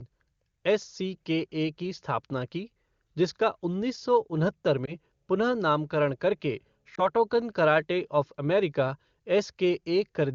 SCKA की स्थापना की, जिसका उन्नीस सौ उनहत्तर पुनः नामकरण करके Shotokan karate of America SKA कर